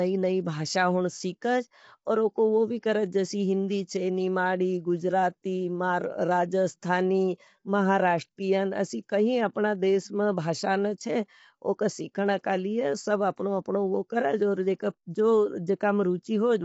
नई नई भाषा होन शीकज और वो को वो भी करते हैं। जैसे हिंदी है, निमाडी, गुजराती, राजस्थानी, महराश्टियन असी कहीं अपना देश में भाषान है। वो को सीखना कालिये सब अपनो वो करते हैं जो जेकाम रूची होज,